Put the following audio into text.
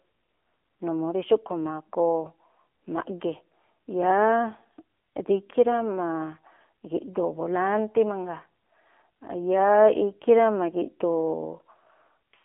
numuu rí xúꞌkhui̱ ma̱goo ma̱ꞌge, yáá de ikhí rá ma̱gi̱ꞌdoo̱ bolántí mangaa, yáá ikhí rá, ma̱gi̱ꞌdoo̱